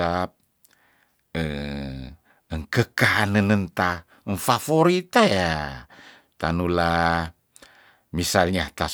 sedap enke kanen ta ngfavorit ta ya tanula misalnya tasu